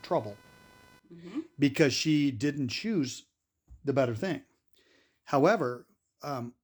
trouble mm-hmm. because she didn't choose the better thing. However, um,